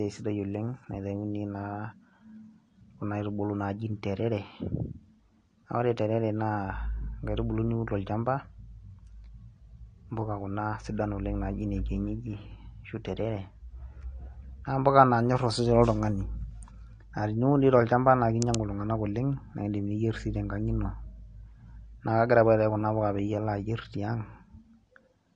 sidai oleng neuni naa kuna aitubulu naaji interere naa ore interere naa inkaitubulu sidai oleng nauni tolchamba impuka kuna sidan oleng inaaji ashuu terere naa impuka naanyor osesen loltung'ani naa teniun doi tolchamba naaa keinyiang'u iltung'anak oleng nindiim niyier sii tenkang ino naa kegira apa aitayu kuna puka paalo ayier tiang